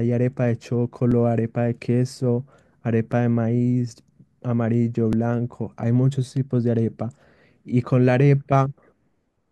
Hay arepa de chocolo, arepa de queso, arepa de maíz, amarillo, blanco. Hay muchos tipos de arepa. Y con la arepa,